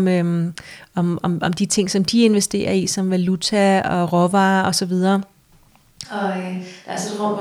øh, om, om, om de ting, som de investerer i, som valuta og råvarer osv., og og øh, der er også et rum, hvor